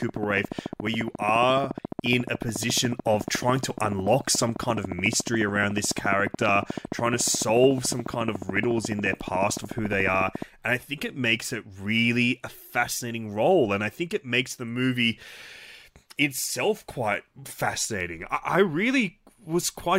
Cooper Raiff where you are in a position of trying to unlock some kind of mystery around this character, trying to solve some kind of riddles in their past of who they are. And I think it makes it really a fascinating role. And I think it makes the movie itself quite fascinating. I, I really was quite